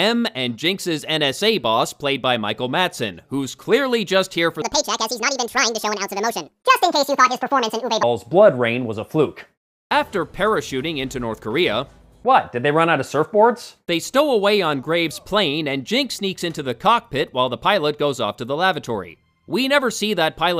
M and Jinx's NSA boss, played by Michael Madsen, who's clearly just here for the paycheck as he's not even trying to show an ounce of emotion. Just in case you thought his performance in Uwe Boll's BloodRayne was a fluke. After parachuting into North Korea, what, did they run out of surfboards? They stow away on Graves' plane, and Jinx sneaks into the cockpit while the pilot goes off to the lavatory. We never see that pilot